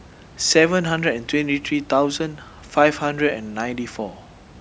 seven hundred and twenty three thousand five hundred and ninety four